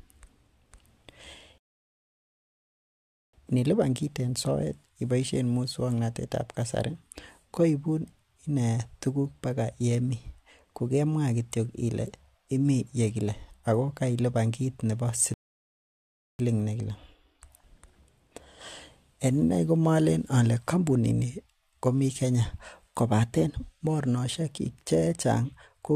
niliban kit en soet iboisien muswongnotet ab kasari koibun inee tuguk baka yemii kokemwaa kityok ile imii yekile ako keilipan kit nebo siling nekile. En inei komolen ole kampunit ni komii Kenya kobaten mornosiek kyik chechang ko